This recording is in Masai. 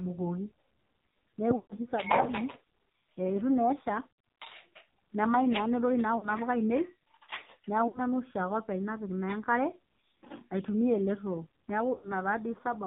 abukoki neeku oshi sababu eeh eitu naa esha nemayieu naa netoyu naa kuna puka ainei neeku nanu oshiake openy napik naa enkare aitumiya ele too, neeku taadoi sababu